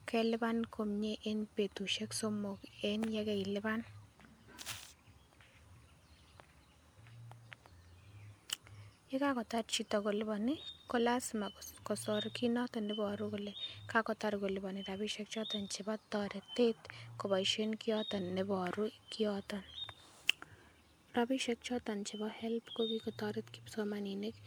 kelipan komie ne betushek somok en ye keilipan. Ye kagotar chito kolipani ko lazima kosor kiit noton ne iboru kole kagotar koliboni rabishek chooton chebo toretet koboisien kiiyoton ne iboru kiyoto. Rabishek choton chebo HELB ko kigotoret kipsomaninik